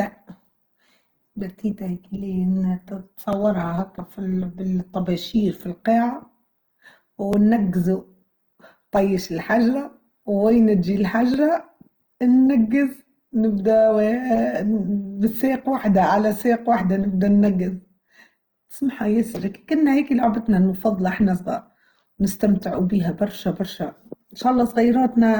بتيدا يكلينا تتصورها هكا في بالطباشير في القاعه ونجزو طيش الحجرة ووين تجي الحجرة نجز نبدو بالسيق واحدة على سيق واحدة نبدأ نجز سمحنا ياسر كنا هيك لعبتنا المفضله واحنا صغار نستمتعوا بيها برشا برشا ان شاء الله صغيراتنا